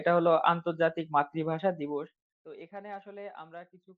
এটা হলো আন্তর্জাতিক মাতৃভাষা দিবস তো এখানে আসলে আমরা কিছু